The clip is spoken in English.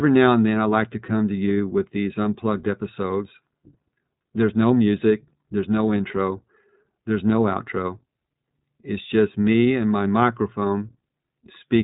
now and then, I like to come to you with these unplugged episodes. There's no music, there's no intro, there's no outro. It's just me and my microphone speaking